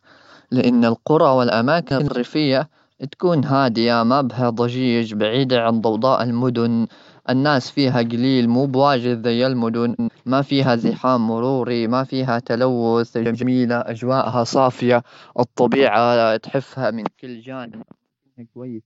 لأن القرى والأماكن الريفية تكون هادئة، ما بها ضجيج، بعيدة عن ضوضاء المدن. الناس فيها جليل، مو بواجد زي المدن. ما فيها زحام مروري، ما فيها تلوث. جميلة، أجوائها صافية، الطبيعة تحفها من كل جانب. أماكنها كويسة،